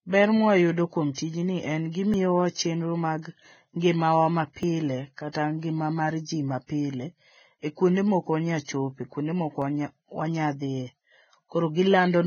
Ber mwayudo kuom tijni en gimiyo wa chenro mag ngimawa ma pile kata ngima mar jii mapile e kuonde mok wanya chope kuonde mok wanya wanya dhiye. Koro gilando